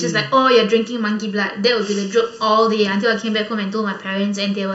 just like oh you're drinking monkey blood and that will be joke all day until i came back home and tell my parents and they were